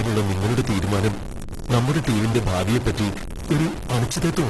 നിങ്ങളുടെ തീരുമാനം നമ്മുടെ ടീമിന്റെ ഭാവിയെപ്പറ്റി ഒരു അനിശ്ചിതത്വം